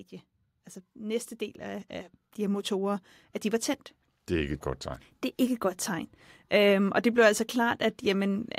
altså næste del af, af de her motorer, at de var tændt. Det er ikke et godt tegn. Det er ikke et godt tegn. Øhm, og det blev altså klart, at jamen,